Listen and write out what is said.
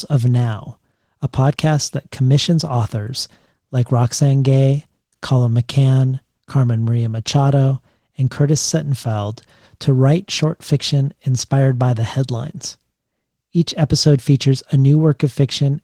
of Now, a podcast that commissions authors like Roxane Gay, Colum McCann, Carmen Maria Machado, and Curtis Sittenfeld to write short fiction inspired by the headlines. Each episode features a new work of fiction